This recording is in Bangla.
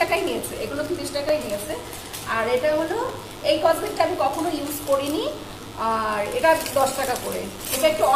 টাকাই নিয়েছে এগুলো তিরিশ টাকাই নিয়েছে আর এটা হলো এই কসমেটিকটা আমি কখনো ইউজ করিনি আর এটা দশ টাকা করে এটা একটু